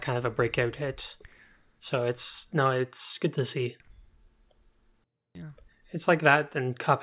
kind of a breakout hit. So it's no, it's good to see. Yeah. It's like that and